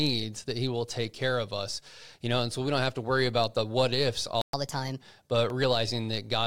needs, that he will take care of us. You know, and so we don't have to worry about the what ifs all the time, but realizing that God